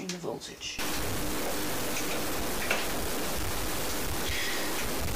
the voltage.